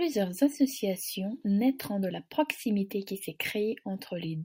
Plusieurs associations naîtront de la proximité qui s’est créée entre les